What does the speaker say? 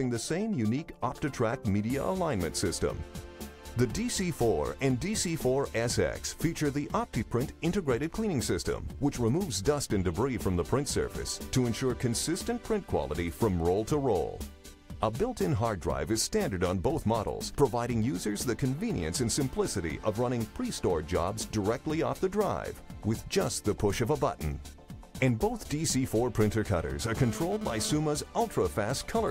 the same unique OptiTrack media alignment system. The DC4 and DC4SX feature the OptiPrint integrated cleaning system, which removes dust and debris from the print surface to ensure consistent print quality from roll to roll. A built-in hard drive is standard on both models, providing users the convenience and simplicity of running pre-stored jobs directly off the drive with just the push of a button. And both DC4 printer cutters are controlled by Summa's ultra-fast color